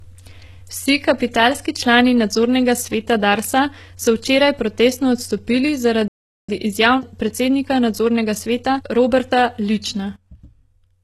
Vsi kapitalski člani nadzornega sveta Darsa so včeraj protestno odstopili zaradi izjav predsednika nadzornega sveta Roberta Lična.